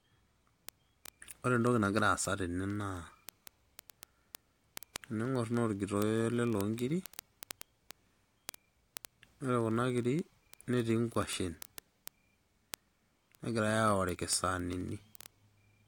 Ore entoki nagira aasa tene naa, tening'or naa orkitoyoo ele lonkiri. Ore kuna kiri, netii nkwashen. Negirai aoriki saanini.